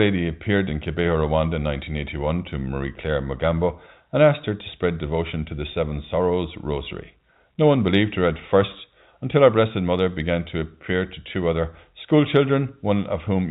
Lady appeared in Kibeho, Rwanda in 1981 to Marie Claire Mugambo and asked her to spread devotion to the Seven Sorrows Rosary. No one believed her at first until our Blessed Mother began to appear to two other school children, one of whom